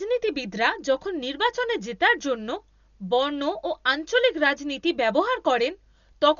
রাজনীতিবিদরা যখন নির্বাচনে জেতার জন্য বর্ণ ও আঞ্চলিক রাজনীতি ব্যবহার করেন, তখন